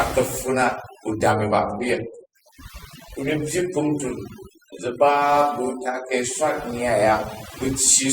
ka̱pfun na ku dam ni ba ku yeni. Kuni byye kpuntun ku̱ zi ba bu takaɨ swal nnyayai aya bu tyyi u